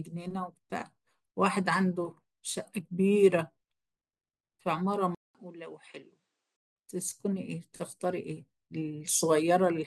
بجنينه وبتاع واحد عنده شقه كبيره في عماره معقوله وحلوه تسكني ايه تختاري ايه الصغيره